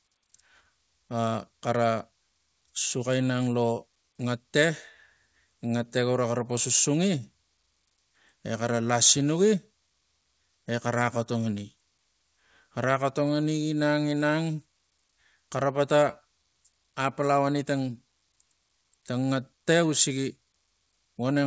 a xara soxo inang lo ngata ngata gura xara po sunsungi ginang ginang xara pata apalau ani tang ngata usigi ro neng